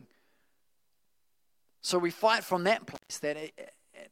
So we fight from that place, that,